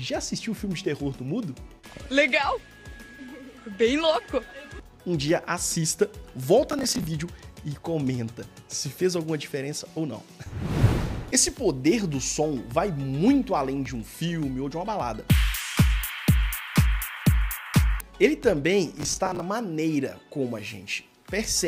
já assistiu o filme de terror do mudo? Legal! Bem louco! Um dia assista, volta nesse vídeo e comenta se fez alguma diferença ou não. Esse poder do som vai muito além de um filme ou de uma balada. Ele também está na maneira como a gente percebe